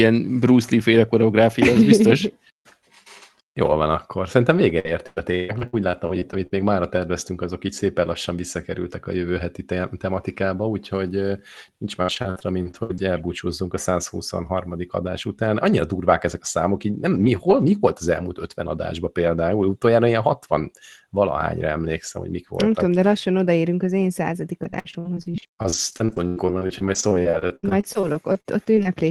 ilyen Bruce Lee féle koreográfia, az biztos. Jól van akkor. Szerintem végére értünk a témáknak. Úgy láttam, hogy itt, amit még mára terveztünk, azok így szépen lassan visszakerültek a jövő heti te tematikába, úgyhogy nincs más hátra, mint hogy elbúcsúzzunk a 123. adás után. Annyira durvák ezek a számok, így nem, mi, hol, mi volt az elmúlt 50 adásban például? Utoljára ilyen 60 valahányra emlékszem, hogy mik voltak. Nem tudom, de lassan odaérünk az én századik adásomhoz is. Az nem tudom, mikor van, úgyhogy majd szólj előtte. Majd szólok, ott, ott ünneplés